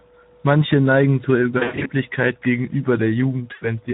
Manche neigen zu Überheblichkeit gegenüber der Jugend, wenn sie